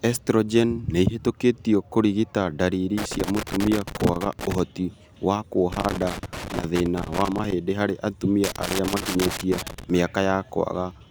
Estrogen nĩihĩtũkĩtio kũrigita ndariri cia mũtumia kwaga ũhoti wa kuoha nda na thĩna wa mahĩndi harĩ atumia arĩa makinyĩte mĩaka ya kwaga